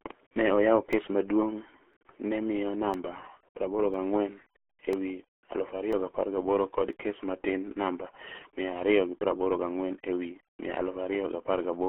ne oyawo kes maduong' ne miyo namba 84/2018 kod kes matin namba 248/2018